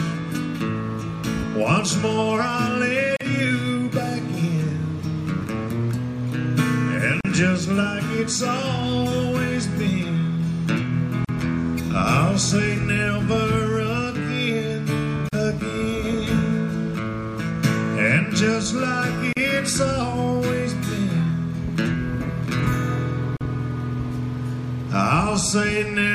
Once more I let you just like it's always been. I'll say never again, again. And just like it's always been, I'll say